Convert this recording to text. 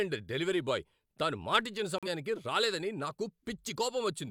Cylinder delivery boy తాను మాటిచ్చిన సమయానికి రాలేదని నాకు పిచ్చి కోపమొచ్చింది.